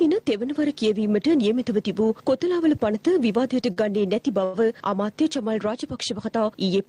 දින තෙවනවර කියවීමට නියමිතව තිබූ කොතලාවල පනත විවාදයට ගන්නේ නැති බව අමාත්‍ය චමල් රාජපක්ෂ මහතා ඊයේ